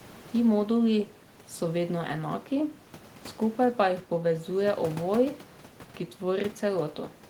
Ti moduli so vedno enaki, skupaj pa jih povezuje ovoj, ki tvori celoto.